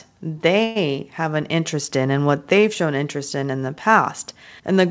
they have an interest in and what they've shown interest in in the past. And the